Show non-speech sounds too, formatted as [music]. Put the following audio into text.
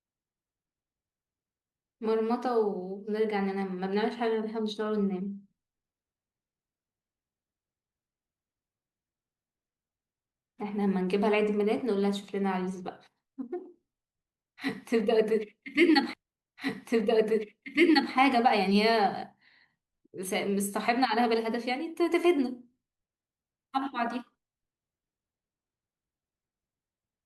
مرمطه وبنرجع ننام ما بنعملش حاجه غير إن احنا بنشتغل وننام احنا لما نجيبها لعيد الميلاد نقول لها شوف لنا عريس بقى [laughs] تبدأ ت- تفيدنا بحاجة بقى يعني هي س- مصاحبنا عليها بالهدف يعني ت- تفيدنا صح بعدين